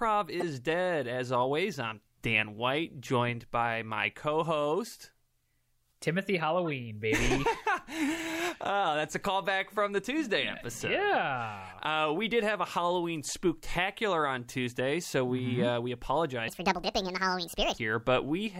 Improv is Dead. As always, I'm Dan White, joined by my co host, Timothy Halloween, baby. Oh, that's a callback from the Tuesday episode. Yeah. Uh, we did have a Halloween spooktacular on Tuesday, so we mm-hmm. uh, we apologize for double dipping in the Halloween spirit here, but we